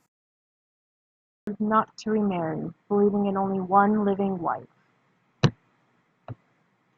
vowed not to remarry, believing in only one living wife.